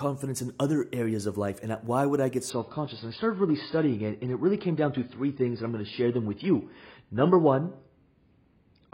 confidence in other areas of life? And why would I get self conscious? And I started really studying it, and it really came down to three things, and I'm gonna share them with you. Number one